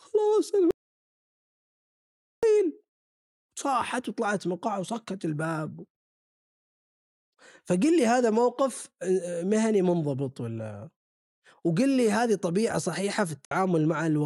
خلاص انا ما استقيل صاحت وطلعت من القاعه وسكت الباب فقل لي هذا موقف آه، آه، مهني منضبط ولا وقل لي هذه طبيعة صحيحة في التعامل مع